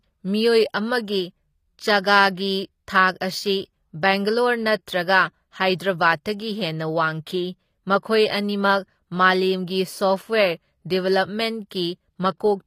ꯃꯤꯑꯣꯏ ꯑꯃꯒꯤ ꯆꯥꯒꯥꯒꯤ ꯊꯥꯛ ꯑꯁꯤ ꯕꯦꯡꯒ꯭ꯂꯣꯔ ꯅꯠꯇ꯭ꯔꯒ ꯍꯥꯏꯗ꯭ꯔꯕꯥꯗꯇꯒꯤ ꯍꯦꯟꯅ ꯋꯥꯡꯈꯤ, ꯃꯈꯣꯏ ꯑꯅꯤꯃꯛ ꯃꯥꯂꯦꯝꯒꯤ ꯁꯣꯐ꯭ꯠꯋ꯭ꯌꯔ ꯗꯤꯕꯦꯂꯞꯃꯦꯟꯠꯀꯤ ꯃꯀꯣꯛ